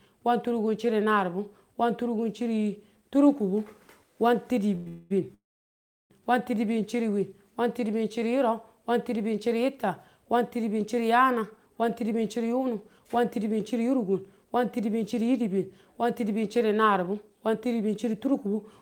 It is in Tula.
wanturukuun chiri naribu. wanturukuun chiri turkibu. wantidibin. wantidibin chiri wiin. wantidibin chiri yurau. wantidibin chiri yitta. wantidibin chiri yaana. wantidibin chiri yunu. wantidibin chiri yurikuun. wantidibin chiri yidibin. wantidibin chiri naribu. wantidibin chiri turkibu.